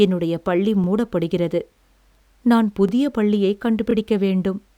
என்னுடைய பள்ளி மூடப்படுகிறது. நான் புதிய பள்ளியைக் கண்டு பிடிக்க வேண்டும்.